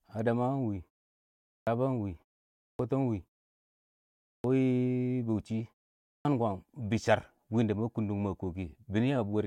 ngadmawa ɪng wɪ, taraba ɪng wɪ,sɔkɔtɔ ɪng wɪ, a wɪ bɪ bauchɪ daan kwaan wi char ma kʊntɪn nungi mɪ a kɔ kɪ, bɪnɪ